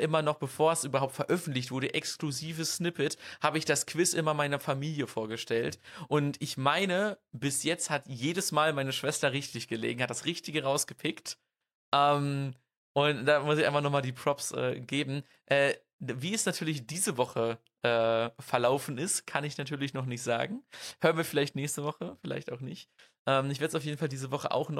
immer noch, bevor es überhaupt veröffentlicht wurde, exklusives Snippet, habe ich das Quiz immer meiner Familie vorgestellt. Und ich meine, bis jetzt hat jedes Mal meine Schwester richtig gelegen, hat das Richtige rausgepickt. Ähm, und da muss ich einfach nochmal die Props äh, geben. Äh, wie es natürlich diese Woche äh, verlaufen ist, kann ich natürlich noch nicht sagen. Hören wir vielleicht nächste Woche, vielleicht auch nicht. Ähm, ich werde es auf jeden Fall diese Woche auch